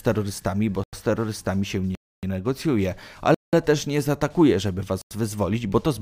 z terrorystami, bo z terrorystami się nie negocjuje, ale też nie zatakuje, żeby was wyzwolić, bo to